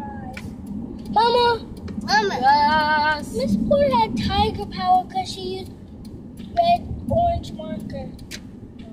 surprise. Mama. Mama. Yes. Miss Porter had tiger power because she used red orange marker.